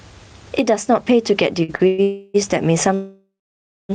it does not pay to get degrees that may